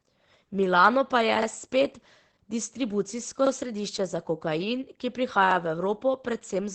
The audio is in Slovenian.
Milano pa je, spet, distribucijsko središče za kokain, ki prihaja v Evropo predvsem